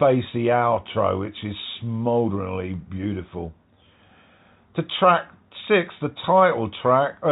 spacey outro which is smoulderingly beautiful. To track six, the title track,